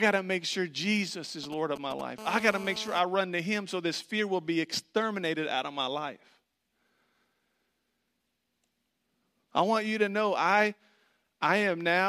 got to make sure Jesus is Lord of my life. I got to make sure I run to Him so this fear will be exterminated out of my life. I want you to know I I am now